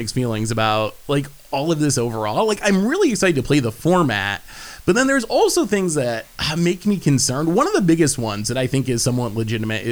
mixed feelings about like all of this overall. Like I'm really excited to play the format, but then there's also things that uh, make me concerned. One of the biggest ones that I think is somewhat legitimate